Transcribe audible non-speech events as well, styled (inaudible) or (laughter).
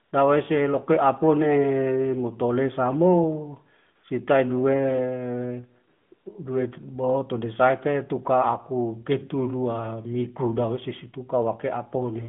dawese loke' apone mutolesa mo sitai duwe (hesitation) bo tude saike tuka aku ke tulua mi kudawesi situka wake apone